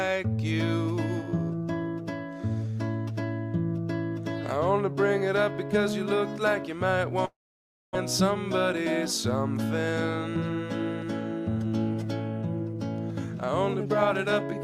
like you I only bring it up because you look like you might want hand somebody something I only brought it up